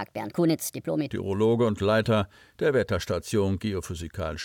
Bernd Kunitz, Diplom-Meteorologe und Leiter der Wetterstation Geophysikalische